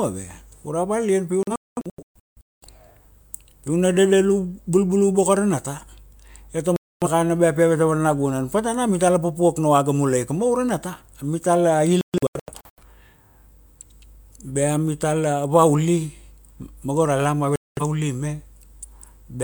ave, ura valian pi u na gumu, pi u na dadalu bulbulu boko ara nata. Io ta pakana bea pi ave ta vana nagunan patana, mita la pupuak na oaga mulai ika ma ura nata, a mita la il abara, bea a mita la vauli ma go ra lam ave vauli me,